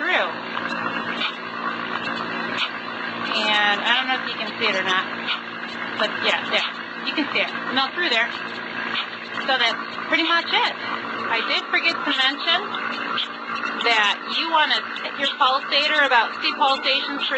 through. And I don't know if you can see it or not, but yeah, there. You can see it. The milk's through there. So that's pretty much it. I did forget to mention that you want to set your pulsator about pulsations per